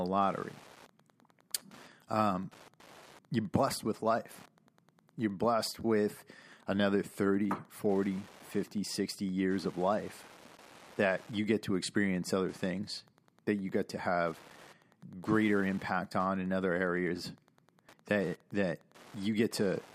lottery um, you're blessed with life you're blessed with another 30 40 50 60 years of life that you get to experience other things that you get to have greater impact on in other areas that that you get to